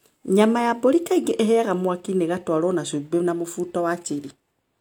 Nyama ya mbũri kaingĩ ĩhĩaga mwaki-inĩ ĩgatwarwo na cumbĩ na mũbuto wa chili.